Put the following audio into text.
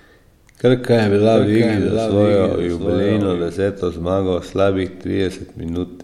Krka je bila v igri za svojo jubilejno deseto zmago slabih trideset minut